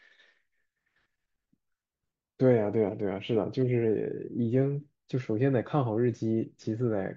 对呀，对呀，对呀，是的，就是已经就首先得看好日期，其次得